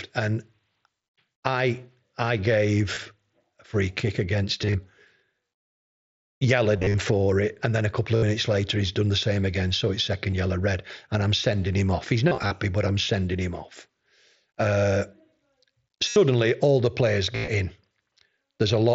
and I I gave a free kick against him yell at him for it, and then a couple of minutes later he's done the same again, so it's second yellow red, and I'm sending him off. He's not happy, but I'm sending him off. Uh, suddenly, all the players get in. There's a lot